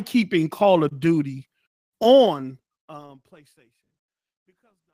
keeping Call of Duty on um, PlayStation because the